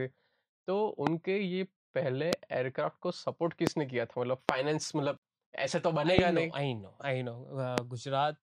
थे तो उनके ये पहले एयरक्राफ्ट को सपोर्ट किसने किया था मतलब फाइनेंस मतलब ऐसे तो बनेगा नहीं I know I know Gujarat